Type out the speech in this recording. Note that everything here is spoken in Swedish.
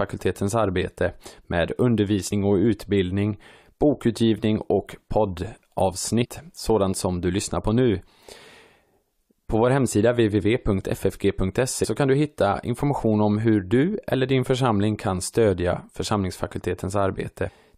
församlingsfakultetens arbete med undervisning och utbildning, bokutgivning och poddavsnitt, sådant som du lyssnar på nu. På vår hemsida www.ffg.se så kan du hitta information om hur du eller din församling kan stödja församlingsfakultetens arbete.